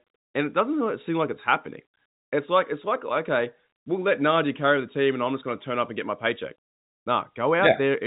and it doesn't seem like it's happening. It's like it's like okay, we'll let Najee carry the team, and I'm just going to turn up and get my paycheck. Nah, go out yeah. there